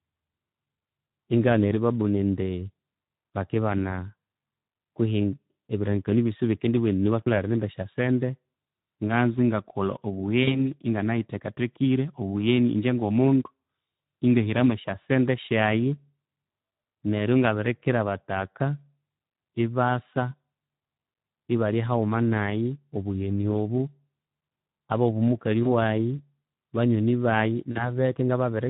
ingaghana eribabuna indi bakibanaa, kwihi ebirengekanio byosi bikindibugha indi nibo batholere erimba esyasente. Nganza ingakolha obugheni inganayithekathekire, obugheni inje ngomundu ingahiramu esyasente syayi. Neryo ingabirikira abataka ibasa, ibalya haghuma nayi obugheni obu. Abewabumukali wayi, banyoni bayi nabeka